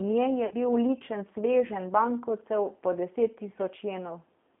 njej je bil ličen sveženj bankovcev po deset tisoč jenov.